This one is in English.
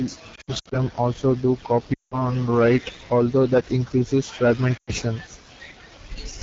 systems also do copy-on-write, although that increases fragmentation.